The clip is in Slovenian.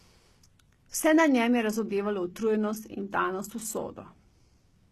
Vse na njem je razodevalo utrujenost in vdanost v usodo.